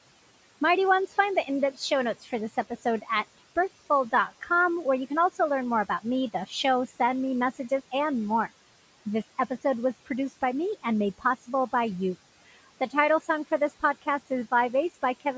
Mighty Ones, find the in depth show notes for this episode at birthful.com, where you can also learn more about me, the show, send me messages, and more. This episode was produced by me and made possible by you. The title song for this podcast is "Vibe Ace" by Kevin